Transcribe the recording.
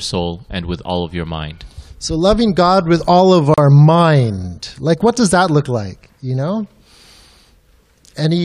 soul, and with all of your mind. So loving God with all of our mind, like what does that look like? You know? Any